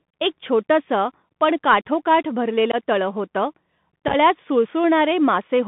एक छोटसं पण काठोकाठ भरलेलं तळ होतं, तळयात सुळसुळणारे मासे